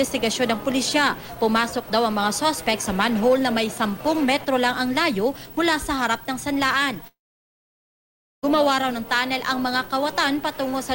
investigasyon ng pulisya, pumasok daw ang mga sospek sa manhole na may 10 metro lang ang layo mula sa harap ng sanlaan. gumawa raw ng tunnel ang mga kawatan patungo sa